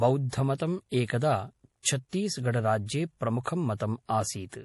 बौद्धमतम् एकदा छत्तीसगढ़राज्ये प्रमुखं मतम् आसीत्।